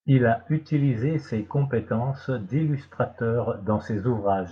Il a utilisé ses compétences d'illustrateur dans ses ouvrages.